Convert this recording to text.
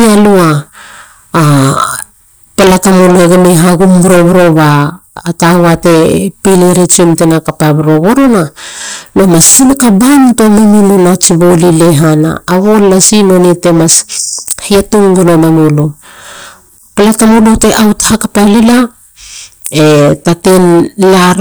milua pala tamulu e gimi hagum boroboro ba tawa te piler i tsiom tena kapa boroborona. lo mas singata bamemi nonats bol i lehana. A bol lasi nonei temas hiatung gono meyem mulu. Pala tamulu te aut hakapa lila te tanie